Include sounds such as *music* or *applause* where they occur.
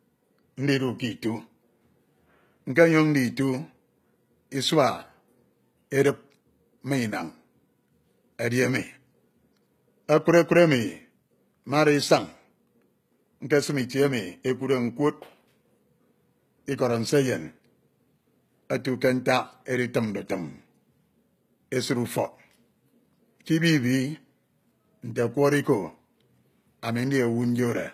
ndidu ke ito. Nkenyun ndi ito isua edip ma inan edi emi. Ekua Ekua emi mmada isan nkesim isua emu ekuudde *noise* nkwot ikot nseyen etu ke ntak editun ndutim esid ufok kibibi nte okworo iko ami ndi owu nyiore.